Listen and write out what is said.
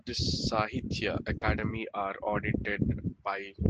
the Sahitya Akademi are audited by